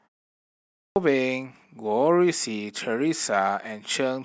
Beng Goh Rui Si Theresa and Cheng